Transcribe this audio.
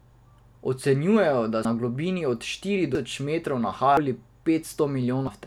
Ocenjujejo, da na globini od štiri tisoč metrov nahaja okoli petsto milijonov nafte.